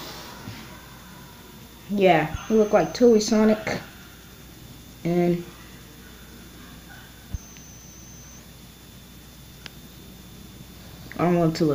yeah, he looked like Tilly Sonic. And I don't want to look